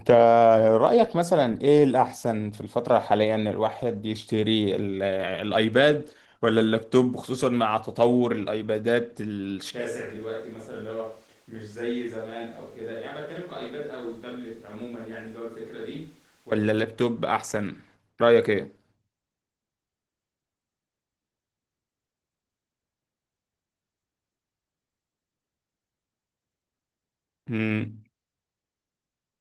رأيك مثلا ايه الأحسن في الفترة الحالية ان الواحد يشتري ال- الايباد ولا اللابتوب خصوصا مع تطور الايبادات الشاسع دلوقتي مثلا اللي هو مش زي زمان او كده يعني بتكلم كايباد او تابلت عموما يعني اللي هو الفكرة دي ولا اللابتوب احسن رأيك ايه؟ مم.